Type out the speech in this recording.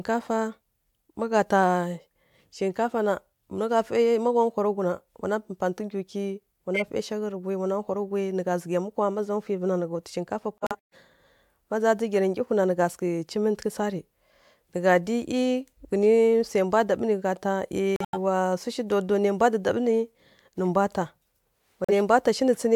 shinkafa, ma gha ta shinkafa na, má ghá fai má gha hwara ghui na, wana mpǝ mpántɡhǝ gyiw gyi, wana fai shagha tǝ ghui, wana kwa ru ghui, nǝ gha zǝghǝ yamwi kwa ma za fǝi vǝ na, nǝ gha twi shinkafa kwa, ma za ndza nggyara nggyihu na, nǝ gha cimǝntǝghǝ sarǝ, nǝ gha dyi ˈiyi ghǝna sai ba ɗaɓǝ nǝ ghǝza ta, ˈyi wa swi daw-daw nai mbwa ɗǝ ɗaɓǝ nǝ, nǝ mbwa ta, wa nai mbwa ta shi nǝ tsǝnǝ,